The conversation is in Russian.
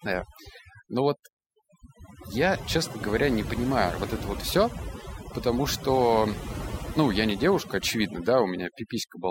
Но вот я, честно говоря, не понимаю вот это вот все, потому что, ну, я не девушка, очевидно, да, у меня пиписька